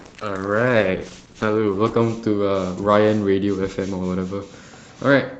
alright hello welcome to(uh) ryan radio F_M or whatever alright